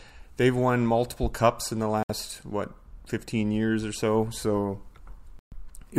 they've won multiple cups in the last what 15 years or so. So it